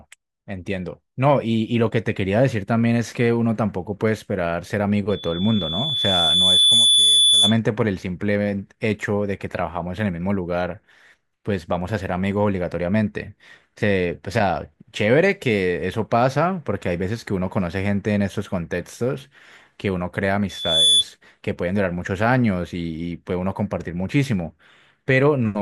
entiendo. No, y, y lo que te quería decir también es que uno tampoco puede esperar ser amigo de todo el mundo, ¿no? O sea, no es como que solamente por el simple hecho de que trabajamos en el mismo lugar pues vamos a ser amigos obligatoriamente. Se- o sea, chévere que eso pasa, porque hay veces que uno conoce gente en estos contextos, que uno crea amistades que pueden durar muchos años y, y puede uno compartir muchísimo, pero no